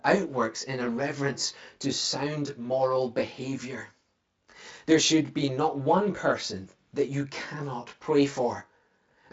outworks in a reverence to sound moral behaviour. There should be not one person that you cannot pray for.